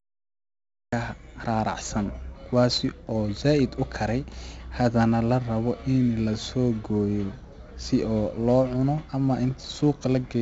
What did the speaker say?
camba ka raaracsan kuwaasi oo zaid ukarey hada nah larabo in lasoo gooyo si oo loo cuno ama inti suuqa lageeyo